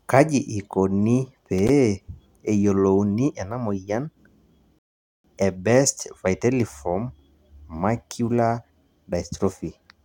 kaji ikoni pee eyiolouni ena moyian e Best vitelliform macular dystrophy ?